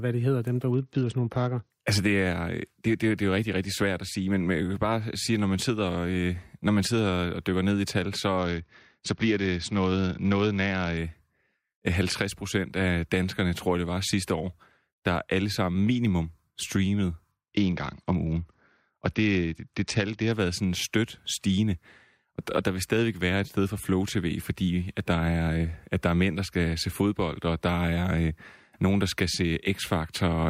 hvad det hedder, dem der udbyder sådan nogle pakker. Altså det er, det, det, det er jo rigtig, rigtig svært at sige, men jeg kan bare sige, at når man sidder, øh, når man sidder og dykker ned i tal, så, øh, så bliver det sådan noget, noget nær øh, 50 procent af danskerne, tror jeg det var sidste år, der alle sammen minimum streamede en gang om ugen. Og det, det, det tal, det har været sådan stødt stigende og der vil stadigvæk være et sted for Flow TV, fordi at der er, øh, at der er mænd, der skal se fodbold, og der er øh, nogen, der skal se X-Factor, og,